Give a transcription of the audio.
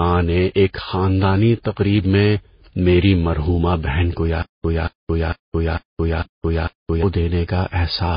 ماں نے ایک خاندانی تقریب میں میری مرحومہ بہن کو یاد کھو دینے کا احساس